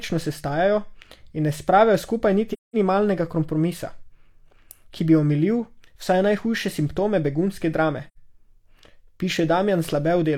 panično sestajajo in ne spravijo skupaj niti minimalnega kompromisa, ki bi omilil vsaj najhujše simptome begunske drame, piše Damijan Slabe v